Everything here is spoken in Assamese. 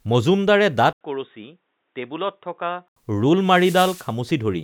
মজুমদাৰে দাতঁ কৰচি টেবুলত থকা ৰুলমাৰিডাল খামুচি ধৰি